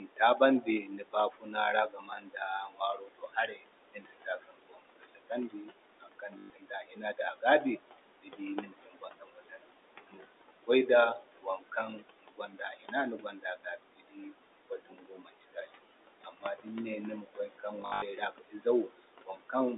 taaban di ni baafuna ra gamen da ŋwaro do hara, ni mi si ta kin bon gallazandi. Hari kan ni sin da hina da gaabi ni dii nimi si ni bon don wadin ra. Nima gway da wo kan ni gwanda a hina ni gwanda a hina ni gwanda a gabi ni dii wadinwo manti tali no. Amma di nine nima kway ŋwaro ra ka fizau wo kan